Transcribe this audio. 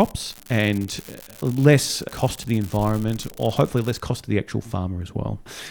crops and uh, less cost to the environment or hopefully less cost to the actual farmer as well.